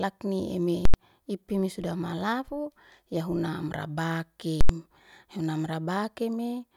lakni ime ipyeme suda malafu ya huna amra bakem, huan amra bakame